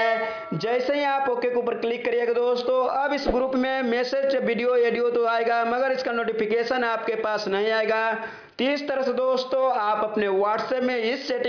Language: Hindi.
है जैसे ही आप ओके के ऊपर क्लिक करिएगा दोस्तों अब इस ग्रुप में मैसेज वीडियो एडियो तो आएगा मगर इसका नोटिफिकेशन आपके पास नहीं आएगा तो इस तरह से दोस्तों आप अपने व्हाट्सएप में इस सेटिंग